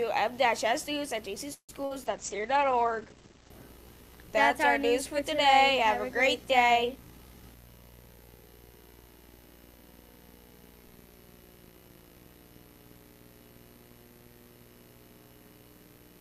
m-snews at jcschools.steer.org. That's, That's our, our news for today. today. Have, have a great day. day.